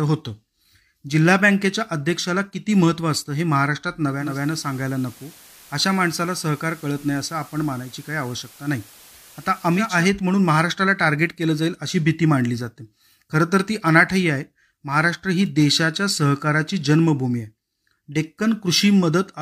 होतं जिल्हा बँकेच्या अध्यक्षाला किती महत्त्व असतं हे महाराष्ट्रात नव्यानं सांगायला नको अशा माणसाला सहकार कळत नाही असं आपण मानायची काही आवश्यकता नाही आता अमित शहा आहेत म्हणून महाराष्ट्राला टार्गेट केलं जाईल अशी भीती मांडली जाते खरं तर ती अनाठही आहे महाराष्ट्र ही देशाच्या सहकाराची जन्मभूमी आहे डेक्कन कृषी मदत